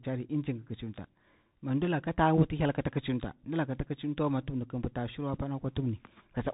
injin ki kicimta, mim mdilaka ta wuti hyel kata kicimta, mdilaka ta kicimtawa mi tuum ni kim mbwu ta shirwar pani kwa tuhum ka tsa